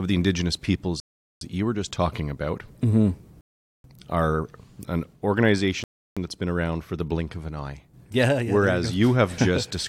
of the Indigenous peoples that you were just talking about, mm-hmm. are an organization that's been around for the blink of an eye. Yeah, yeah, Whereas you, you, have just